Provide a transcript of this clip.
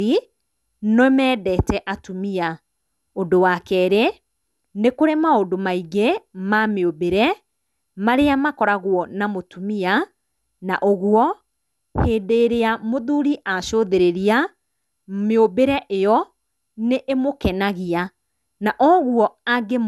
nĩ mendete atumia ũndũ wa kerĩ nĩ kũrĩ maũndu maingi ma mĩũmbĩre marĩa makoragwo na mũtumia na ũguo, hĩndĩ ĩrĩa mũthuri acũthĩrĩria mĩũmbĩre ĩyo, nĩ ĩmũkenagia na oũguo